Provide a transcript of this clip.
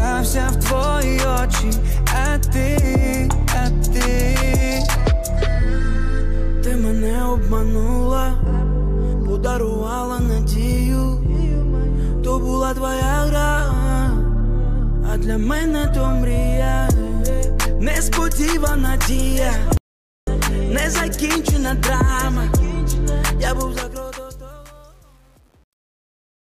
закохався в твої очі, а ти, а ти, ти мене обманула дарувала надію, то була твоя гра, а для мене то мрія, несподівана дія, незакінчена драма. Я був закрот до того, щоб